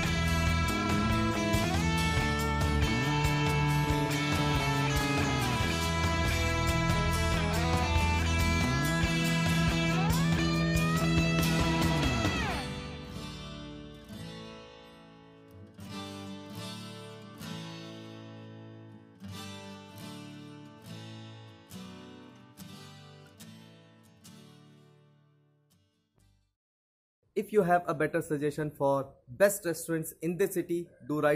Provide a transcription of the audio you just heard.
If you have a better suggestion for best restaurants in the city, do write